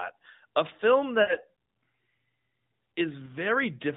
A film that is very difficult